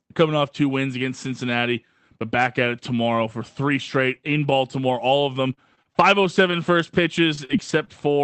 coming off two wins against Cincinnati, but back at it tomorrow for three straight in Baltimore, all of them. 507 first pitches, except for